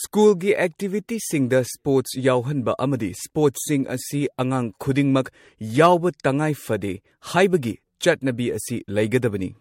ꯁ꯭ꯀꯨꯜꯒꯤ ꯑꯦꯛꯇꯤꯚꯤꯇꯤꯁꯤꯡꯗ ꯁ꯭ꯄꯣꯔꯠꯁ ꯌꯥꯎꯍꯟꯕ ꯑꯃꯗꯤ ꯁ꯭ꯄꯣꯔꯠꯁꯤꯡ ꯑꯁꯤ ꯑꯉꯥꯡ ꯈꯨꯗꯤꯡꯃꯛ ꯌꯥꯎꯕ ꯇꯉꯥꯏ ꯐꯗꯦ ꯍꯥꯏꯕꯒꯤ ꯆꯠꯅꯕꯤ ꯑꯁꯤ ꯂꯩꯒꯗꯕꯅꯤ꯫